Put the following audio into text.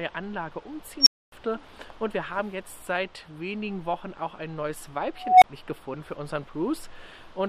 Anlage umziehen durfte. Und wir haben jetzt seit wenigen Wochen auch ein neues Weibchen endlich gefunden für unseren Bruce.